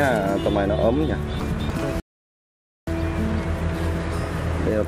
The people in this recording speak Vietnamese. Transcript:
là tầm này nó ấm nhỉ đây là